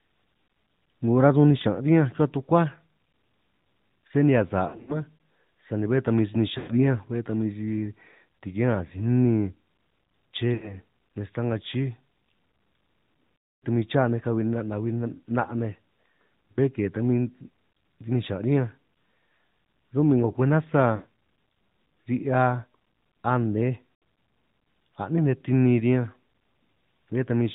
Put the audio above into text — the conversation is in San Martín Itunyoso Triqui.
'Ngo rasun ninj xiñan' riñánj rruhua tukuáj sé nihia sa' min mánj sani bé tan min si ninj xiñan' bé ta min si tikian asij nni che nej si sta'nga chí. ta min chaj nej kabi nej 'na' nabi 'na' nej bé ke ta bin ninj xiñan' riñánj, ro'min 'ngo kwej nasa ri'hia anej a'nin nej tini riñanj, bé ta min